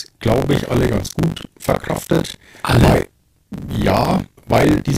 glaube ich, alle ganz gut verkraftet. Alle? Weil, ja, weil dieser